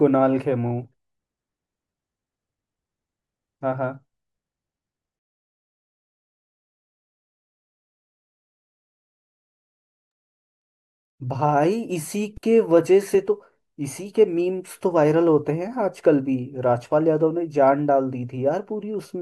कुणाल खेमू हाँ हाँ भाई इसी के वजह से तो इसी के मीम्स तो वायरल होते हैं आजकल भी राजपाल यादव ने जान डाल दी थी यार पूरी उसमें